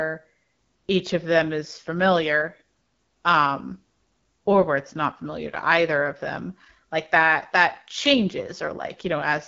each of them is familiar, um or where it's not familiar to either of them like that that changes or like you know as